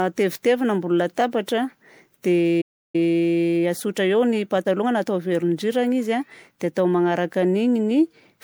matevitevina ambony latabatra a dia atsotra eo ny patalôgna na tao veron-drirana izy a dia atao magnaraka an'igny ny